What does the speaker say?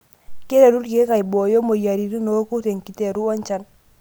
Keretu irkiek aibooyo moyiaritin orkurt tenkiteru enchan.